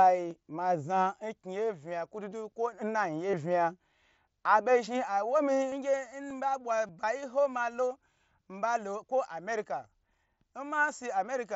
yi ma zna omi kni ye vna kudu du kwo na yin ye vna abo zhi awo mi ngyi n mi ba bwa bayi ho ma lo, mi ba lo kwo america n ma si america